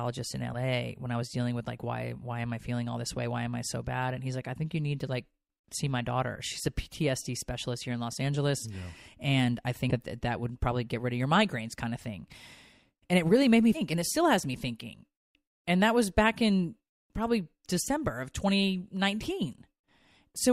in LA when I was dealing with like why why am I feeling all this way? Why am I so bad? And he's like, I think you need to like see my daughter. She's a PTSD specialist here in Los Angeles, yeah. and I think that th- that would probably get rid of your migraines, kind of thing. And it really made me think, and it still has me thinking. And that was back in probably December of 2019. So,